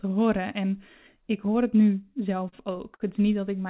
horen. En ik hoor het nu zelf ook. Het is niet dat ik